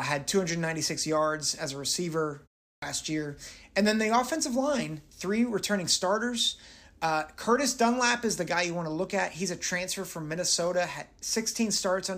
had 296 yards as a receiver last year, and then the offensive line, three returning starters. Uh, Curtis Dunlap is the guy you want to look at. He's a transfer from Minnesota. Had 16 starts